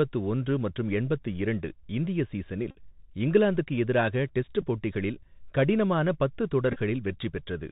எண்பத்து ஒன்று மற்றும் எண்பத்து இரண்டு இந்திய சீசனில் இங்கிலாந்துக்கு எதிராக டெஸ்ட் போட்டிகளில் கடினமான பத்து தொடர்களில் வெற்றி பெற்றது.